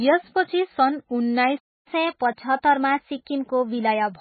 यसपछि सन् उन्नाइस सय पचहत्तरमा सिक्किमको विलय